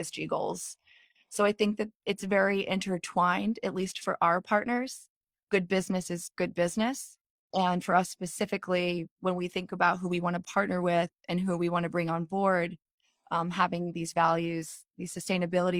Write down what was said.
ESG goals. So I think that it's very intertwined, at least for our partners. Good business is good business. And for us specifically, when we think about who we want to partner with and who we want to bring on board, um, having these values, these sustainability